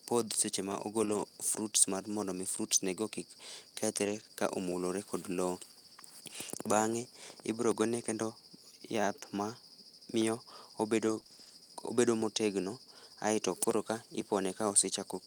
opodh seche ma ogolo fruits mar mondo fruits ne go kik kethre ka omulore kod loo. Bang ibro gone kendo yath ma miyo obedo, obedo motegno aito koro ka ipone ka osechako